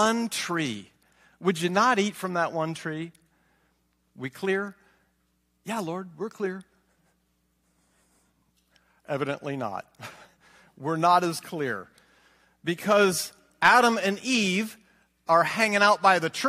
one tree. Would you not eat from that one tree? We clear? Yeah, Lord, we're clear. Evidently not. we're not as clear because Adam and Eve are hanging out by the